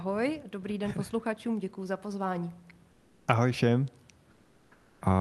Ahoj, dobrý den posluchačům, děkuji za pozvání. Ahoj všem.